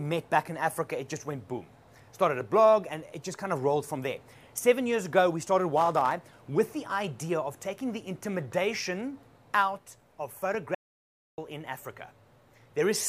met back in Africa, it just went boom. Started a blog and it just kind of rolled from there. Seven years ago, we started Wild Eye with the idea of taking the intimidation out of photographic in Africa. There is